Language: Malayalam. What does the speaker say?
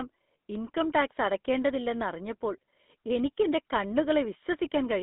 ഇൻകം ടാക്സ് അടയ്ക്കേണ്ടതില്ലെന്ന് അറിഞ്ഞപ്പോൾ എനിക്ക് എന്‍റെ കണ്ണുകളെ വിശ്വസിക്കാൻ